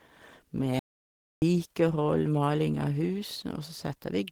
Med vedlikehold, maling av hus, og så setter vi